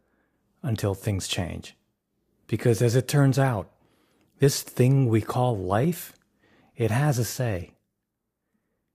until things change. Because as it turns out, this thing we call life, it has a say.